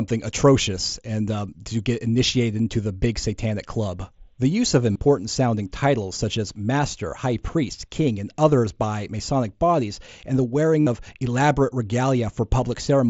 something atrocious and um, to get initiated into the big satanic club. The use of important sounding titles such as Master, High Priest, King, and others by Masonic bodies, and the wearing of elaborate regalia for public ceremonies,